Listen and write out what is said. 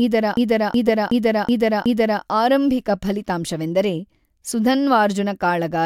ಇದರ ಆರಂಭಿಕ ಫಲಿತಾಂಶವೆಂದರೆ "ಸುಧನ್ವಾರ್ಜುನ ಕಾಳಗ"